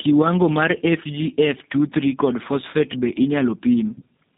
kiwango mar FGF23 kod fosfet be inyal pim